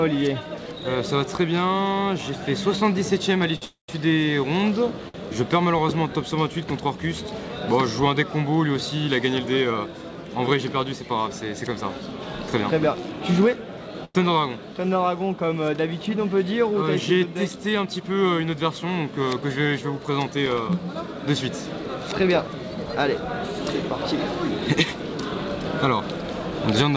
Olivier euh, Ça va très bien, j'ai fait 77ème à l'issue des rondes. Je perds malheureusement en top 128 contre Orcuste. Bon, je joue un deck combo, lui aussi, il a gagné le dé. Euh, en vrai, j'ai perdu, c'est pas grave, c'est comme ça. Très bien. Très bien. Tu jouais Thunder Dragon. Thunder Dragon comme euh, d'habitude on peut dire J'ai testé un petit peu une autre version que je vais, vous présenter de suite. Très bien. Allez, c'est parti. Alors, déjà on a